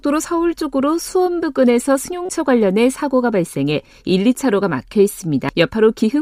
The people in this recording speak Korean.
서울 쪽으로 수원 부근에서 승용차 관련해 사고가 발생해 1, 2차로가 막혀 있습니다. 여파로